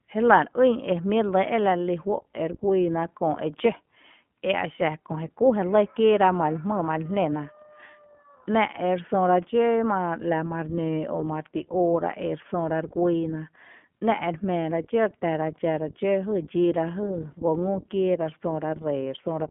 Jélⱥ re ýn ejmíi’ re lɇ ela relí juó’ ere guyyna köö e dxǿ eaxa köö jé küu’ jé lɇ kiéera mali jmý mali jnén, ‘ná’ ere söra dxǿ mare ‘la mare nǿǿ o mare ti oora ere söra re guyyna, ná’ ere jmⱥⱥ ra dxǿ ere tⱥre dxara dxǿ lajy dxíra lajy guo ngú kieera resöra ree re söra